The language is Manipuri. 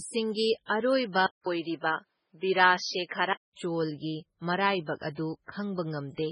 ꯆꯣꯜꯁꯤꯡꯒꯤ ꯑꯔꯣꯏꯕ ꯑꯣꯏꯔꯤꯕ, ꯕꯤꯔꯥꯁꯦꯈꯔꯥ ꯆꯣꯜꯒꯤ ꯃꯔꯥꯏꯕꯛ ꯑꯗꯨ ꯈꯪꯕ ꯉꯝꯗꯦ꯫